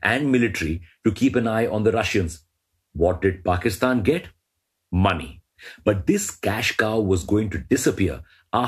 and military to keep an eye on the Russians. What did Pakistan get? Money. But this cash cow was going to disappear after